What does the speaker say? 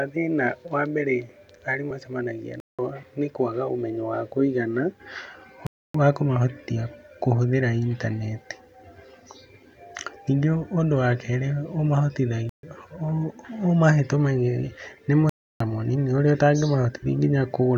a thĩna wa mbere arimũ macemanagia nao nĩ kwaga ũmenyo wa kũigana, wa kũmahotithia kũhũthĩra intaneti. Ningĩ ũndũ wa kerĩ ũmahete ũmenyeri nĩ mũcara mũnini ũrĩa ũtangĩmahotithia nginya kũgũra